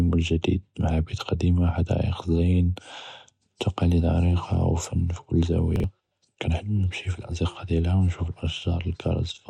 ו אלג'דִיד, מַע בית קדִימָה ו חדָא'יק זַהִיֵין, תַקַלִיד עֻרִיקָה ו פַן פִי כּל זַאוּיה, כִּנחַלֵם נִמְשִי פִלזַ'רְקּה דִיאלהָ ו נִשּׁוּף אִסְחָאר דִיאל אלכֶּרְז